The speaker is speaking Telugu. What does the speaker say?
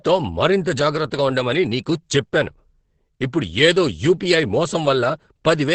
మరింత జాగ్రత్తగా ఉండమని నీకు చెప్పాను.ఇప్పుడు ఏదో యుపిఐ మోసం వల్ల పది